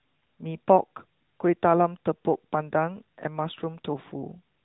Mee Pok Kuih Talam Tepong Pandan and Mushroom Tofu